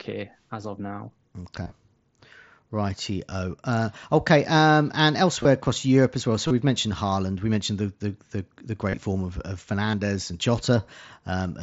okay as of now. Okay. Righty oh. Uh, okay, um, and elsewhere across Europe as well. So we've mentioned Haaland, we mentioned the the, the, the great form of, of Fernandes and Jota um,